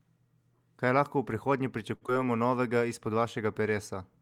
Kaj lahko v prihodnje pričakujemo novega izpod vašega peresa?